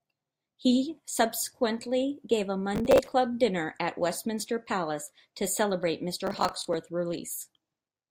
He subsequently gave a Monday Club dinner at Westminster Palace to celebrate Mr.Hawksworth's release.